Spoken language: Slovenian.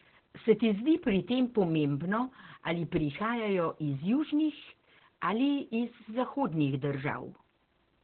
Se ti zdi pri tem pomembno, ali prihajajo iz južnih ali iz zahodnih držav?